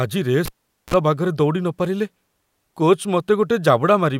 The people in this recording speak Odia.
ଆଜି ରେସ୍‌ରେ ବାଗରେ ଦୌଡ଼ି ନପାରିଲେ, କୋଚ୍‌ ମତେ ଗୋଟେ ଜାବଡ଼ା ମାରିବେ ।